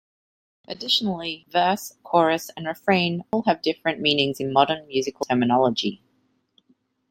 Additionally, "verse," "chorus" and "refrain" all have different meanings in modern musical terminology.